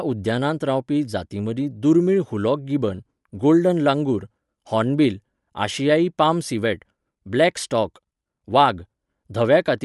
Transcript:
उद्यानांत रावपी जातींमदीं दुर्मिळ हुलॉक गिबन, गोल्डन लांगूर, हॉर्नबिल, आशियाई पाम सिव्हेट, ब्लॅक स्टॉर्क, वाग, धव्या कातीचो